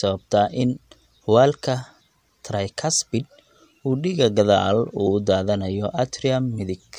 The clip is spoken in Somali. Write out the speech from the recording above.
sababtaa in waalka tricuspid uu dhiiga gadaal ugu daadanayo atrium midig.